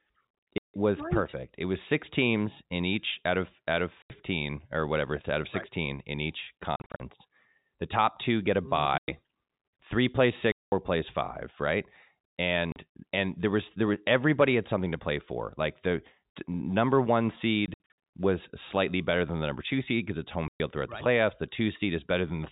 was right. perfect. It was six teams in each out of out of fifteen or whatever out of sixteen right. in each conference. The top two get a buy. Mm-hmm. Three plays six, four plays five, right? And and there was there was everybody had something to play for. Like the t- number one seed was slightly better than the number two seed because it's home field throughout right. the playoffs. The two seed is better than the